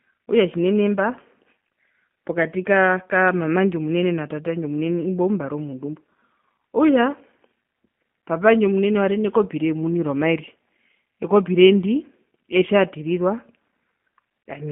okutja tjinene mba pokati ka ka papa wandje omunene na mama wandje omunene imbo opupambari omundu mbo, okutja papa wandje omunene wari nekopire omuni romaere ekopire ndi ee tjatirirwa ami